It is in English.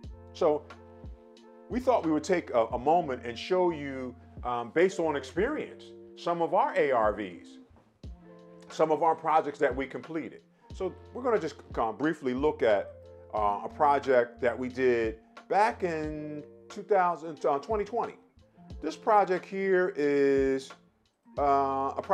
So we thought we would take a, a moment and show you, um, based on experience, some of our ARVs, some of our projects that we completed. So we're gonna just uh, briefly look at uh, a project that we did back in 2000, uh, 2020. This project here is uh, a